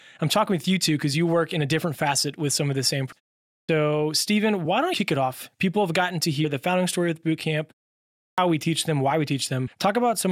I'm talking with you two because you work in a different facet with some of the same So Stephen, why don't kick it off? People have gotten to hear the founding story of the how we teach them, why we teach them. Talk about some